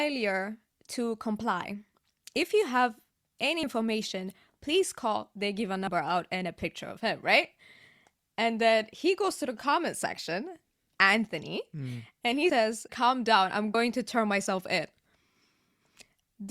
failure to comply. If you have any information, please call. They give a number out and a picture of him, right? And then he goes to the comment section, Anthony, mm. and he says, Calm down, I'm going to turn myself in.